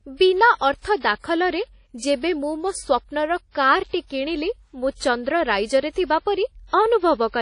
ବିନା ଅର୍ଥ ଦାଖଲରେ ଯେବେ ମୁଁ ମୋ ସ୍ୱପ୍ନର କାର୍‌ଟି କିଣିଲି, ମୁଁ ଚନ୍ଦ୍ର ରାଇଜରେ ଥିବା ପରି ଅନୁଭବ